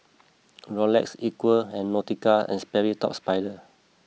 Rolex Equal and Nautica and Sperry Top Sider